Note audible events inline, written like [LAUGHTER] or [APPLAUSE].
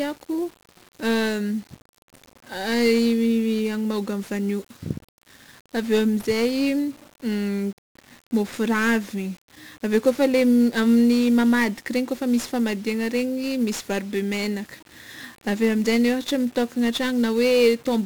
tiàko [HESITATION] i [HESITATION] hanimahogo amy vanio, aveo amizay [HESITATION] môfo ravigny aveo koa fa le amin'ny mamadiky regny kôfa misy famadihana regny misy vary be menaka, aveo aminjegny ôhatra mitôkana tragno na hoe